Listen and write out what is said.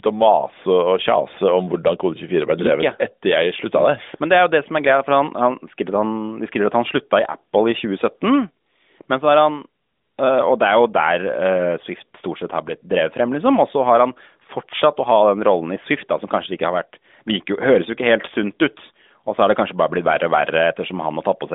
å mase og kjase om hvordan Kode24 ble drevet Ikke. etter jeg slutta der. Men det er jo det som er greia, for han, han skriver han, de skriver at han slutta i Apple i 2017. Men så har han øh, Og det er jo der øh, Swift stort sett har blitt drevet frem, liksom. Og så har han fortsatt å ha den rollen i Swift da, som kanskje ikke har vært jo, Høres jo ikke helt sunt ut. Og så er det kanskje bare blitt verre og verre ettersom han har tatt på